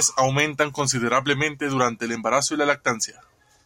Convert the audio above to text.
aumentan considerablemente durante el embarazo y la lactancia.